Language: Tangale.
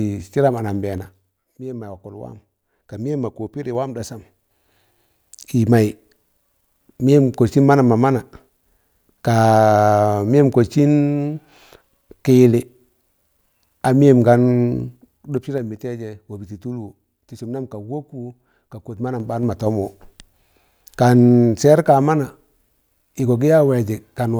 sịdam anabẹẹna mịyẹm mọ wakụl wam ka mịyẹm mọ kọb pịrị yaz wam ɗasam, ị maị meyẹn kọt sịn manam mọ mana, kaa mẹyen kọtsịn kị yịllị, a mịyẹm gan ɗọb sịdam mị taịzẹ wọbị tị tụl wụ, tị sụm nam ka wọkwụ ka kọt manam ɓaan ma tọm wụ kan sẹẹr ka mana ịkọ gịya waịzị kan